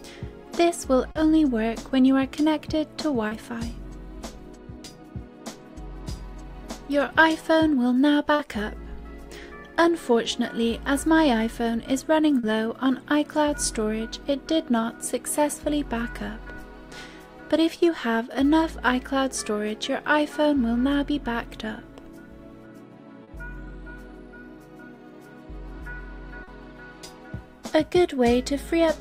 This will only work when you are connected to Wi-Fi. Your iPhone will now back up. Unfortunately, as my iPhone is running low on iCloud storage, it did not successfully back up. But if you have enough iCloud storage, your iPhone will now be backed up. A good way to free up